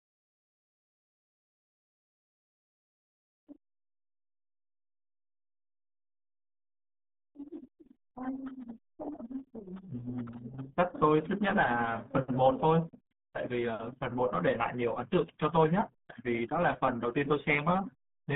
Chắc tôi thích nhất là phần một thôi. Tại vì ờ, phần một nó để lại nhiều ấn tượng cho tôi nhất. Tại vì đó là phần đầu tiên tôi xem á. Nên